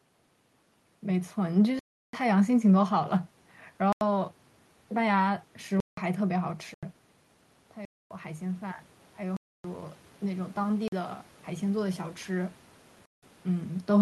没错，你去太阳，心情都好了。然后，西班牙食还特别好吃，它海鲜饭，还有多那种当地的海鲜做的小吃，嗯，都